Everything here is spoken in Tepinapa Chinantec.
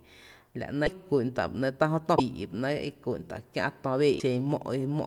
la ‘nɇɇ’ i ku’n tá’ nɇɇ’ jö tö píí’ i ba nɇɇ’ i kú’n tá’, kiä’ tö bee’ xen mó’